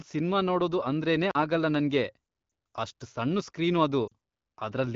Cinema ನೋಡೋದು ಅಂದ್ರೇನೇ ಆಗಲ್ಲ ನಂಗೆ. ಅಷ್ಟ್ ಸಣ್ಣು ಸ್ಕ್ರೀನ್ ಅದು.. ಅದ್ರಲ್ಲೇನ್